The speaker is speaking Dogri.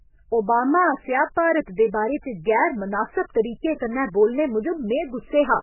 ओबामा आसेआ भारत दे बारे च गैर मनासब तरीके कन्नै बोलने मूजब में गुस्से हा।